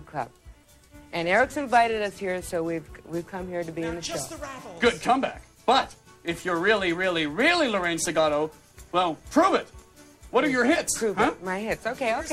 Club. And Eric's invited us here, so we've we've come here to be now in the show. The Good comeback. But if you're really, really, really Lorraine Segato, well, prove it. What are your hits? Prove huh? it. My hits. Okay,